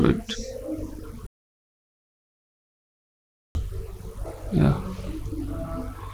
it. Yeah.